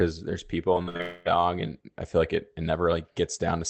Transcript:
because there's people in there dog, and I feel like it, it never like gets down to